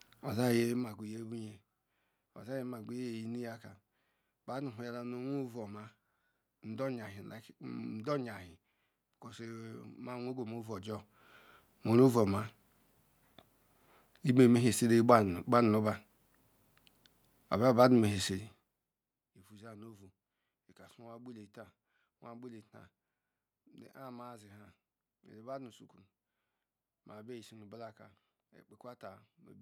ozi yin ma eju yin yin yinipka badom whoya la wen ovol oma ma zinu odu ya hen iben wenyasi la kpan nuba ivozoi no vol ika ma bula dan mel bu la tan la ame si han bodon suckum ma bians hi nal aker ma be ikpa quolter.